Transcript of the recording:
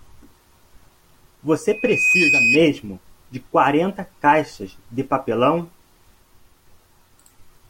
Você precisa mesmo de quarenta caixas de papelão?